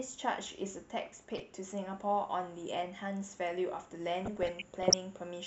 charge is a tax paid to Singapore on the enhanced value of the land when planning permission